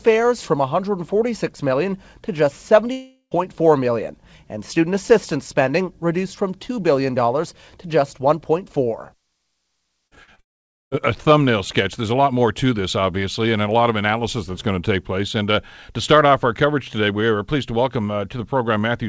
affairs from $146 million to just $74.4 million. And student assistance spending reduced from $2 billion to just $1.4. a, thumbnail sketch. There's a lot more to this, obviously, and a lot of analysis that's going to take place. And uh, to start off our coverage today, we are pleased to welcome uh, to the program Matthew